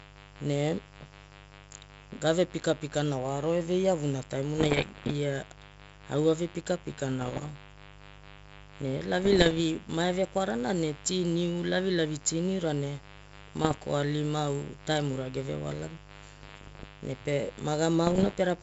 Ne gave pikapikana wa aro eve iavuna taimunai au ave pikapikana wa. Ne lavilavi maeve kwarana ne tea niu lavilavi tea niura ne makoali mau taimura geve walana. Ne pe maga mauna pe rapa